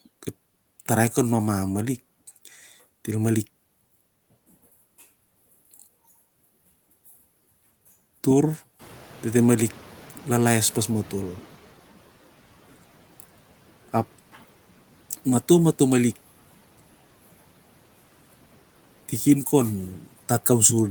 ep tarai kon maman on dit. Dit el malik tur ap tut el lalaes pas matol ap matomalik tikin kon stat kapsur